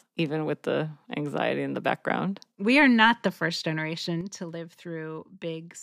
even with the anxiety in the background. We are not the first generation to live through big